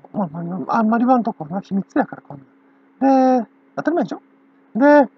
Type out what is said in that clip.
あ、まあ、あんまり言わんバンとか秘密やから、こんなで、当たり前でしょで、